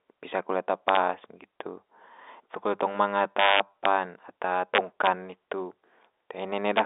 pisa kole ata pas nggitu. tong manga ata apa'n ata tongka'n nitu, tae nene